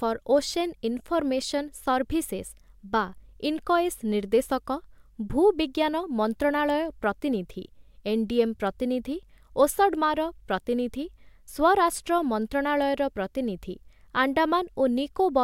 for Ocean Information Services ବା INCOIS ନିର୍ଦ୍ଦେଶକ, ଭୂବିଜ୍ଞାନ ମନ୍ତ୍ରଣାଳୟ ପ୍ରତିନିଧି, ଏନ୍ଡିଏମ୍ ପ୍ରତିନିଧି, ଓସଡ୍ମାର ପ୍ରତିନିଧି, ସ୍ୱରାଷ୍ଟ୍ର ମନ୍ତ୍ରଣାଳୟର ପ୍ରତିନିଧି, ଆଣ୍ଡାମାନ ଓ ନିକୋବରର